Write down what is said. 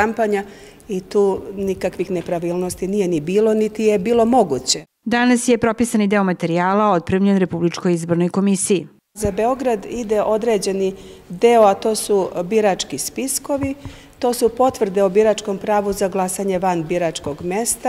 štampanja i tu nikakvih nepravilnosti nije ni bilo, niti je bilo moguće. Danas je propisani deo materijala otpremljen Republičkoj izbornoj komisiji. Za Beograd ide određeni deo, a to su birački spiskovi, to su potvrde o biračkom pravu za glasanje van biračkog mesta,